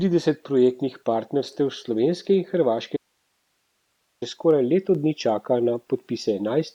projektnih partnerstev s slovenske in hrvaške že skoraj leto dni čaka na podpise enajst